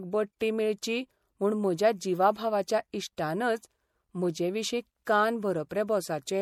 बडटी मेळची म्हू्ण म्हज्या जिवाभावाच्या इश्टानच म्हजेविशीं कान भरप रे बॉसाचे!